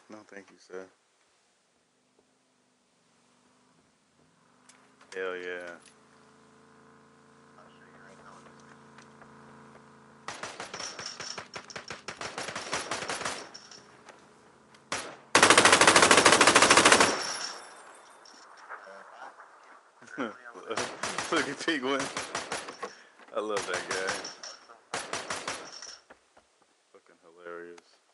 no. Thank you, sir. Hell yeah. Look at Penguin. I love that guy.